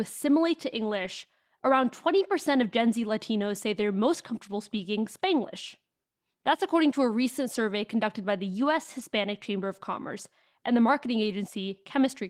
assimilate to English, around 20% of Gen Z Latinos say they're most comfortable speaking Spanglish. That's according to a recent survey conducted by the U.S. Hispanic Chamber of Commerce and the marketing agency Chemistry